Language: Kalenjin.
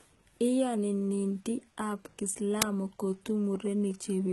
Iyani dinit ab kiislamu Kotun muren